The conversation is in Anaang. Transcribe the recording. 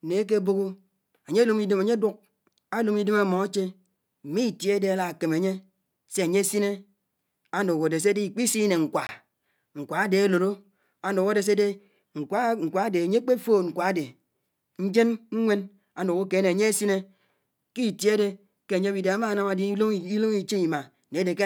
né ke bòhò, ányè lòmò idem ányè lùk, á dòmò idèm ámò áché m’ĩtuè ádè á la kèm ányè sé ányè sinè ánùk ádè si ikpi siné nkwá nkwá á dé á loli, ánùk ádè sè dè nkwá, nkwá ádè ányè ákpè fód nkwá ádè, njén nwèn ánuk ákènè ányè ásinè k’itiẽ ádè ke ányè ábidè ámá nám ádè ilok ĩchè imaa n’èdè ke